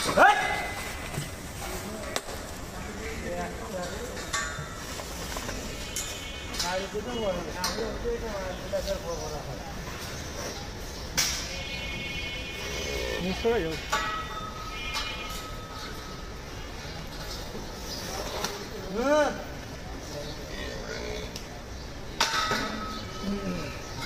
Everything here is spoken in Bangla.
যদি বলেন আমি ওইটা মাছ ধরা করা হয় mim sou eu. Ah!